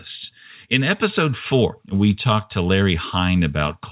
In episode four, we talked to Larry Hine about